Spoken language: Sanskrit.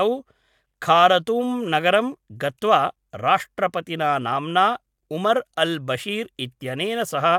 तौ खारतूम्नगरं गत्वा राष्ट्रपतिना नाम्ना उमर् अल् बशीर् इत्यनेन सह